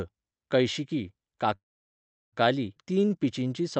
कैशिकी, काकाली तीन पिचिंची